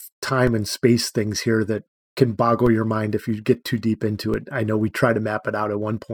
time and space things here that can boggle your mind if you get too deep into it. I know we try to map it out at one point